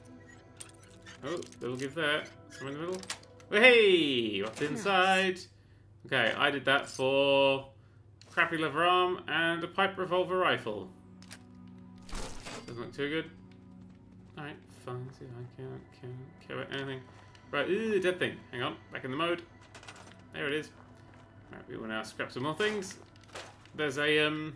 Oh, little give there. Somewhere in the middle. Oh, hey! What's inside? Okay, I did that for crappy lever arm and a pipe revolver rifle. Doesn't look too good. Alright, fine, see I can, can, care about anything. Right, ooh, dead thing. Hang on, back in the mode. There it is. Right, we will now scrap some more things. There's a um,